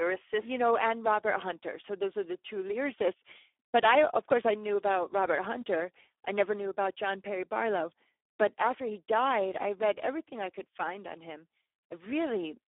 lyricist. You know, and Robert Hunter. So those are the two lyricists. But I, of course, I knew about Robert Hunter. I never knew about John Perry Barlow. But after he died, I read everything I could find on him. I really